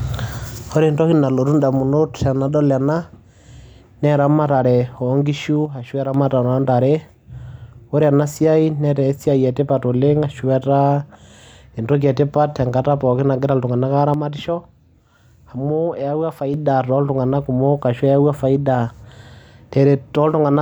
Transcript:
Ore entoki nalotu indamunot enadol ena naa eramatare oo nkishu ashu eramatare oo ntare. Ore ena siai netaa esiai e tipat oleng' ashu etaa entoki e tipat enkata pookin nagira iltung'anak aaramatisho amu eyawua faida tooltung'anak kumok ashu eyawua faida teret toltung'anak